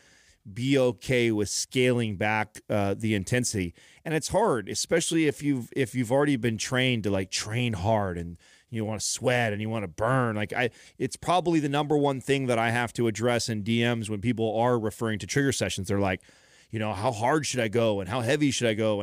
– be okay with scaling back uh, the intensity. And it's hard, especially if you've if you've already been trained to like train hard and you want to sweat and you want to burn. Like I, it's probably the number one thing that I have to address in DMs when people are referring to trigger sessions. They're like. You know, how hard should I go and how heavy should I go